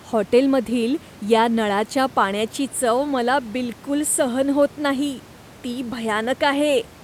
हॉटेलमधील या नळाच्या पाण्याची चव मला बिलकुल सहन होत नाही, ती भयानक आहे.